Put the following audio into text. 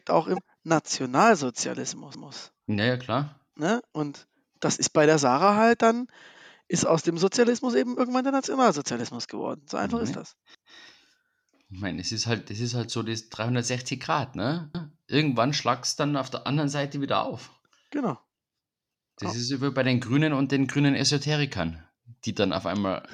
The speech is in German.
auch im Nationalsozialismus. Naja, klar. Ne? Und das ist bei der Sarah halt dann, ist aus dem Sozialismus eben irgendwann der Nationalsozialismus geworden. So einfach mhm. ist das. Ich meine, es ist halt, es ist halt so das 360 Grad, ne? Irgendwann schlagst du dann auf der anderen Seite wieder auf. Genau. Das oh. ist über bei den Grünen und den grünen Esoterikern, die dann auf einmal.